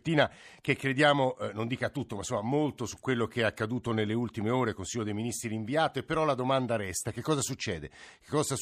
copertina che crediamo, eh, non dica tutto, ma insomma molto su quello che è accaduto nelle ultime ore, Consiglio dei Ministri rinviato, e però la domanda resta, che cosa succede? Che cosa sta